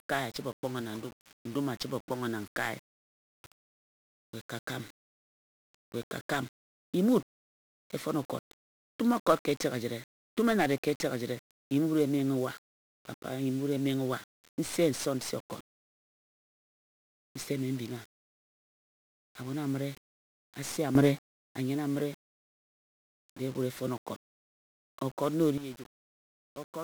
Nkae a chibhe okponghe na ndum, Ndum a chibhe okonghe na nkae. We ka kam we ka kam. Yim wut e fon okot tum okot ka etek ejire, tum enare ka etek ejire yim wut e menghe wa papa yim wut e menghe wa. Nse nson nse okot Nse mme m bing wa. Abhon amire Anyen amire Ase amire dee wut e fon okot.